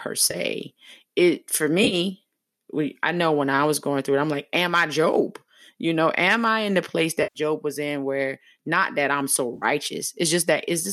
per se it for me we i know when i was going through it i'm like am i job you know, am I in the place that Job was in where not that I'm so righteous? It's just that is this